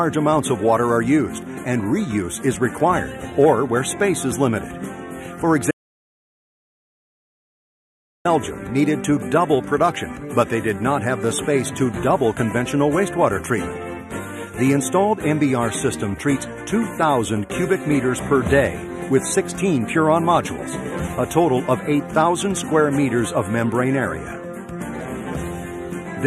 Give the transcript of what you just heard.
amounts of water are used and reuse is required or where space is limited. For example, Belgium needed to double production, but they did not have the space to double conventional wastewater treatment. The installed MBR system treats 2,000 cubic meters per day with 16 Puron modules, a total of 8,000 square meters of membrane area.